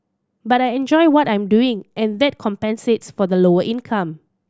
but I enjoy what I'm doing and that compensates for the lower income